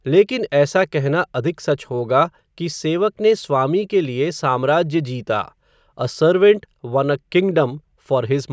लेकिन ऐसा कहना अधिक सच होगा, कि सेवक ने, स्वामी के लिए साम्राज्य जीता, a servant won a kingdom, for his